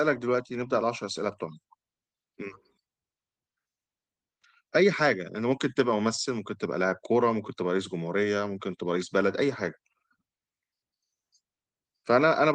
اسالك دلوقتي نبدا العشر اسئله بتوعنا م. اي حاجه انا ممكن تبقى ممثل ممكن تبقى لاعب كوره ممكن تبقى رئيس جمهوريه ممكن تبقى رئيس بلد اي حاجه فانا انا